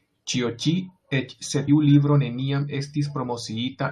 Ĉio ĉi, eĉ se tiu libro neniam estis promociita